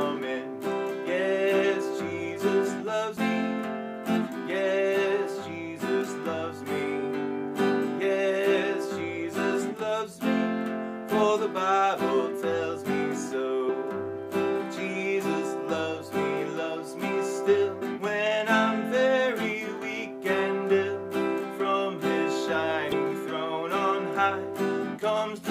in. Yes, Jesus loves me. Yes, Jesus loves me. Yes, Jesus loves me. For the Bible tells